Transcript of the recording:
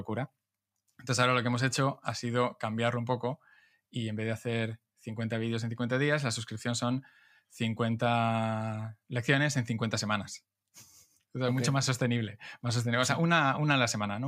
locura. Entonces ahora lo que hemos hecho ha sido cambiarlo un poco y en vez de hacer 50 vídeos en 50 días, la suscripción son 50 lecciones en 50 semanas. mucho más sostenible, más sostenible. O una, una a la semana, ¿no?